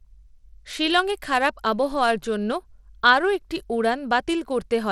শিলংয়ে খারাপ আবহাওয়ার জন্য আরও একটি উড়ান বাতিল করতে